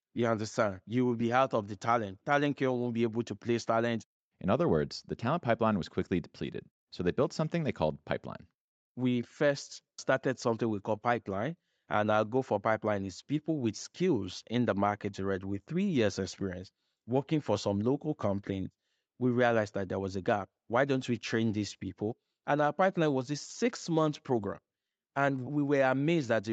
You understand? You will be out of the talent. TalentQL won't be able to place talent. In other words, the talent pipeline was quickly depleted. So they built something they called pipeline. We first started something we call pipeline. And our goal for pipeline is people with skills in the market already with three years experience working for some local company we realized that there was a gap. Why don't we train these people? And our pipeline was a six month program. And we were amazed at the